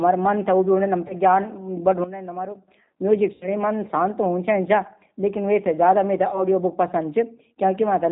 प्रेम जूनून ऊर्जा शक्ति खतरा और चेतावनी